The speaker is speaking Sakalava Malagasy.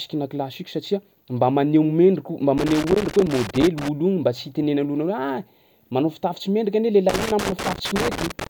fisikina classique satsia mba maneho mendriko mba maneho endriko hoe modely olo io mba tsy itenenan'olo anao hoe ah! manao fitafy tsy mendrika anie lehilahy iroy na manao fitafy tsy mety.